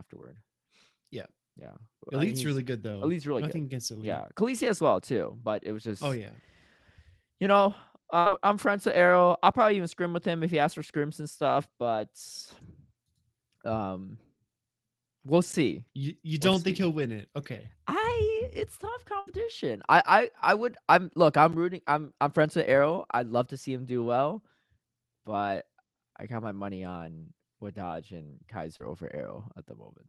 afterward. Yeah. Yeah. Elite's I mean, really good though. Elite's really Nothing good. against Elite. Yeah. Khaleesi as well too, but it was just Oh yeah. You know, I'm I'm friends with Arrow. I'll probably even scrim with him if he asks for scrims and stuff, but um we'll see. You you we'll don't see. think he'll win it. Okay. I it's tough competition. I, I, I would. I'm look. I'm rooting. I'm I'm friends with Arrow. I'd love to see him do well, but I got my money on Wadaj and Kaiser over Arrow at the moment.